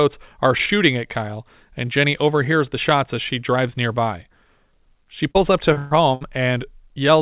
boats are shooting at Kyle, and Jenny overhears the shots as she drives nearby. She pulls up to her home and yells